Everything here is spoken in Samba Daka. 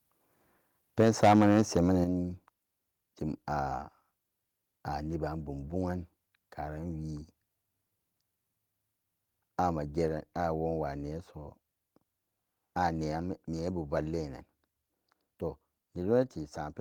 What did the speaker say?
pensamen seman-nanni tem aniben bumbugang karan wii ama geran a'wowa neso a'nebu vallenan to ne don'ate sampen